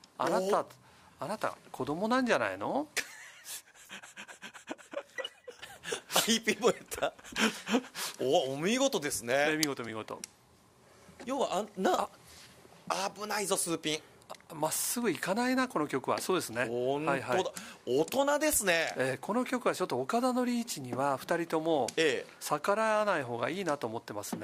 あなたあなた子供なんじゃないの IP もやった おお見事ですね見事見事要はあな危ないぞスーピンまっすぐ行かないなこの曲はそうですね本当、はいはい、大人ですね、えー、この曲はちょっと岡田のリーチには二人とも逆らわない方がいいなと思ってます